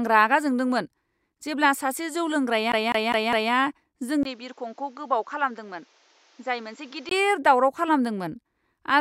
रागा जोंदोंमोन जेब्ला सासे जौ लोंग्राया जोंनि बिरखंखौ गोबाव खालामदोंमोन, जाय मोनसे गिदिर दावराव खालामदोंमोन